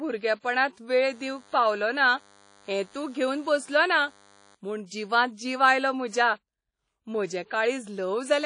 भुरगेपणांत वेळ दिवंक पावलों ना हें तूं घेवन बसलोना म्हूण जिवांत जीव आयलो म्हज्या. म्हजें काळीज ल्हव जालें